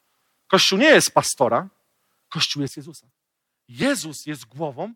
Kościół nie jest pastora, Kościół jest Jezusa. Jezus jest głową